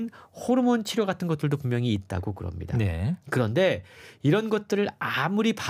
호르몬 치료 같은 것들도 분명히 있다고 그럽니다. 네. 그런데 이런 것들을 아무리